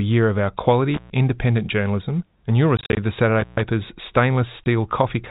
a year of our quality, independent journalism – and you'll receive the Saturday Paper's stainless steel coffee